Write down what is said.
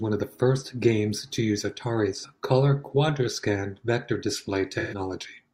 one of the first games to use Atari's Color-QuadraScan vector display technology.